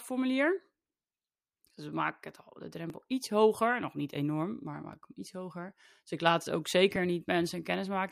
aanvraagformulier. Dus we maken het de drempel iets hoger. Nog niet enorm, maar maak hem iets hoger. Dus ik laat ook zeker niet mensen een kennismaking